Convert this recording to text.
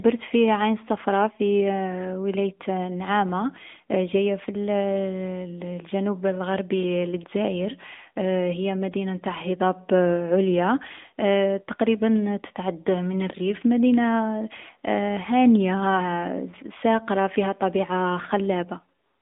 كبرت في عين الصفرا، في ولاية النعامة. جاية في الـ الـ الجنوب الغربي لدزاير. هي مدينة نتاع هضاب عليا. تقريبا تتعد من الريف، مدينة هانية سـ ساقرة فيها طبيعة خلابة.